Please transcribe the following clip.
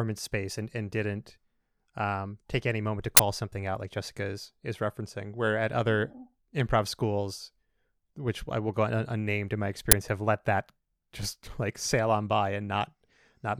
space and, and didn't um, take any moment to call something out like jessica is, is referencing where at other improv schools which i will go un- unnamed in my experience have let that just like sail on by and not not